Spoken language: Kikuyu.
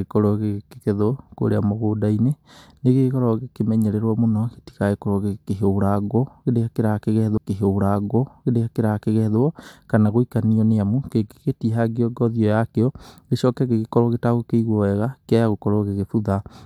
gĩagĩkorwo gĩgĩkĩgethwo kũrĩa mũgũnda-inĩ, nĩ gĩkoragwo gĩkĩmenyererwo mũno gĩtigakorwo gĩkĩhũrangwo rĩrĩa kĩrakĩgetho kana gũikanio nĩ amu kĩngĩgĩtinagio ngothi ĩyo yakĩo, gĩcoke gĩkorwo gĩtagũkĩigwa wega, kĩaya gũkorwo gĩgĩbutha.